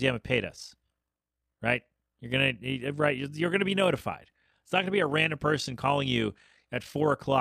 you haven't paid us, right? You're going to, right? You're going to be notified. It's not going to be a random person calling you at four